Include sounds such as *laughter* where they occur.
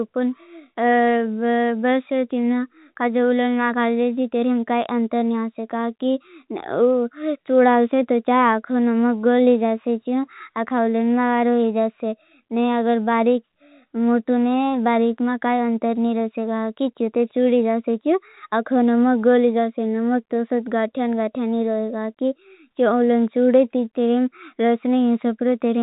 पुन *hesitation* बैसे थीन खाज़ा उलन मा खाज़ा थी। तेरें काई अंतर नहीं आसे काकि चूड़ाओसे। तो चाहे अखो नमक गोली जासे अखा उलन मा रोही जासे। नमक तो सद गाठ्यान गाठ्यान नहीं रोही जासे। काकि चूड़ाओसे तेरें काई अंतर नहीं आसे। काकि चूड़ाओसे तो